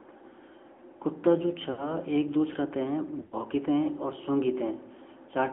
नीला रंग हमा हमारा आसमानो रंग ची आसमान हमारु नीलू ची ता हम आपु ते माथि समजदा